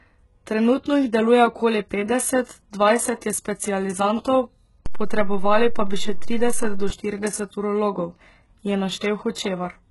Trenutno jih deluje okoli petdeset, dvajset je specializantov, potrebovali pa bi še trideset do štirideset urologov, je naštel Hočevar.